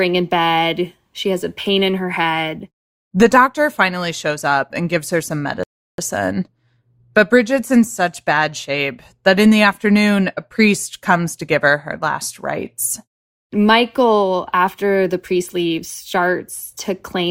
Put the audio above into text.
in bed. She has a pain in her head. The doctor finally shows up and gives her some medicine. But Bridget's in such bad shape that in the afternoon, a priest comes to give her her last rites. Michael, after the priest leaves, starts to claim